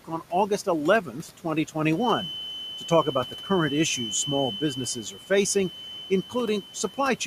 on August 11, 2021, to talk about the current issues small businesses are facing, including supply